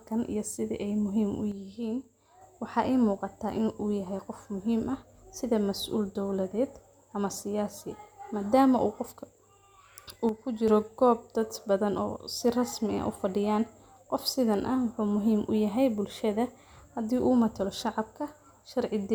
halkan iyo sithi ay muhim u yihin wxa I muqata inu yahay qof muhim ah sitha masul dowladed ama siyasi madama u qofka u kujkro gob dadbadan o si rasmi ah u fadiyan qof sithan ah o muhim u yahay bulshada, hadi u matalo shacabka sharci